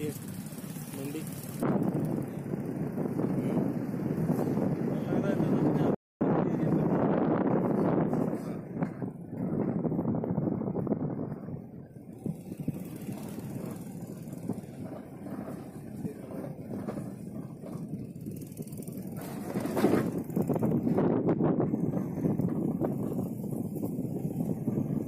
ਹੈ ਮੰਡੀ